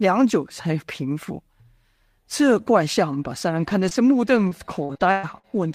良久才平复。这怪象把三人看的是目瞪口呆啊，问